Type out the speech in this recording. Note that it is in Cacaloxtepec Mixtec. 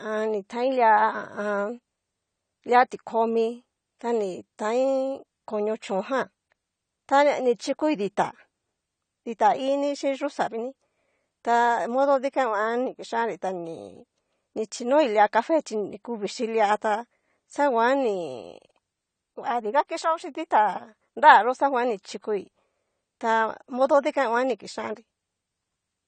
a an. ni taiin lia ha a an. lia tikomi, ta ni tain koño chón jan, tá ni chikoi ditá, ditá ini xhín yuxa vini, tá modo dikan ngua ni kixanri ta ni nichinoi lia café chi ni ku vichi lia, ta xaguan ní adiga kixao chin dita nrayó xanguan ni chikoi, ta modo dikan nguan ni kichánnri.